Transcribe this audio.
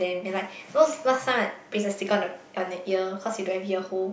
them and like those last time like paste the sticker on the on the ear cause you don't have ear hole